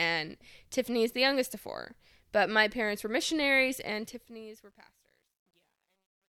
and Tiffany is the youngest of four. But my parents were missionaries and Tiffany's were pastors. Yeah, and Brittany's